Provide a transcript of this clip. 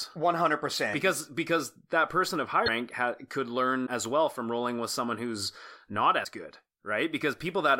100%. Because, because that person of higher rank ha- could learn as well from rolling with someone who's not as good, right? Because people that